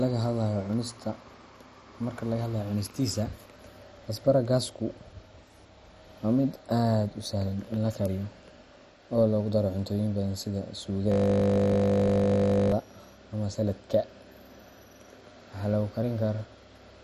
laga hadlayo cunistiisa, asparagusku waa mid aad u sahlan in la kariyo oo lagu daro cuntooyin badan sida suugada, ama salad-ka. Waxaa lagu karin karaa